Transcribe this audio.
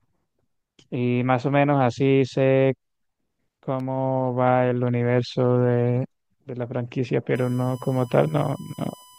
y más o menos así sé cómo va el universo de, de la franquicia, pero no como tal, no, no,